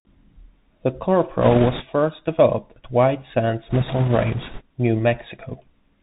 The Corporal was first developed at White Sands Missile Range, New Mexico.